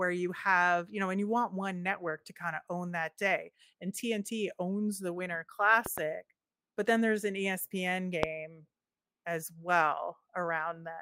where you have, you know, and you want one network to kind of own that day and TNT owns the Winter Classic but then there's an ESPN game as well around then.